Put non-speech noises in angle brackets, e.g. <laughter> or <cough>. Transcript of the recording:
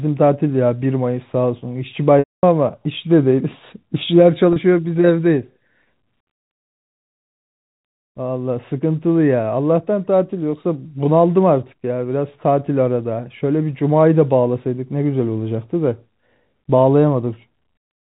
bizim tatil ya bir Mayıs sağ olsun. İşçi bayramı ama işçi de değiliz. <laughs> İşçiler çalışıyor biz evdeyiz. Vallahi sıkıntılı ya. Allah'tan tatil yoksa bunaldım artık ya. Biraz tatil arada. Şöyle bir cumayı da bağlasaydık ne güzel olacaktı da bağlayamadık.